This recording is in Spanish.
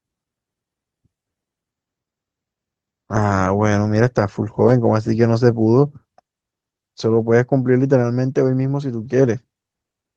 Ah, bueno, mira, estás full joven, ¿cómo así que no se pudo? Solo puedes cumplir literalmente hoy mismo si tú quieres.